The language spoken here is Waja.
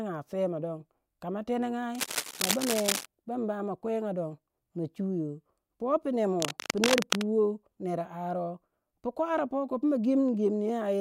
tenenga semo don. Ka ma tenengai ma bame bam bama kwenga don ma chuyo po punem pu ner puwei ner aruwei. Pu kwara poh kopu ma megemin gemni yoh